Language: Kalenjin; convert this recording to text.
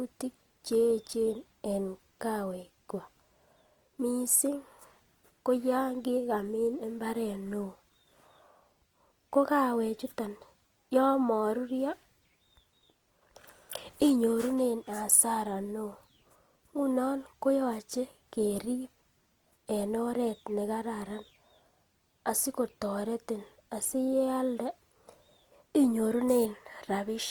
che eechen en kawekwak, mising ko yan kigamin mbaret neo. Ko kawechuton yon moruryo inyorunen hasara neo. Ngunon koyoche kerib en oret ne kararan asikotoretin, asi yealde inyorunen rabishek